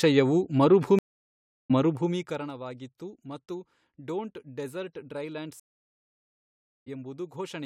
ವಿಷಯವು ಮರುಭೂಮಿಗಳು ಮರುಭೂಮೀಕರಣವಾಗಿತ್ತು ಮತ್ತು don't desert dry lands ಎಂಬುದು